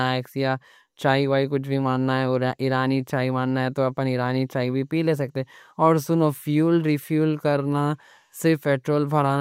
سنیکس یا چائے کچھ بھی منگنا، ایرانی چائے منگنا تو اپن ایرانی چائے بھی پی لے سکتے ہیں۔ اور سنو، فیول ریفیل کرنا صرف پیٹرول بھرنا